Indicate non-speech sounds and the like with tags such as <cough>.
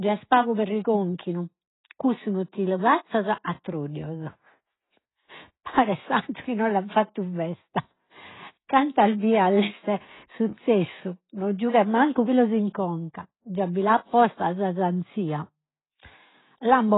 già est paghu perriconchinu, cussu no ti lu cazzas a troddios <laughs> Paret Santu <laughs> chi no l'an fattu festa <laughs> cantas bias l'est <laughs> suzzessu, no giughet mancu pilos in conca, già bi l'at posta sa sanzia, l'an